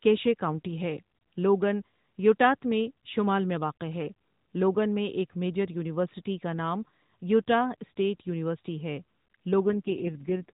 cache County ہے Logan Utah میں شمال میں واقع ہے لوگن میں ایک میجر یونیورسٹی کا نام یوٹاہ اسٹیٹ یونیورسٹی ہے لوگن کے اردگرد